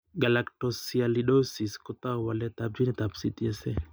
Galactosialidosis ko tou waletab ginitab CTSA.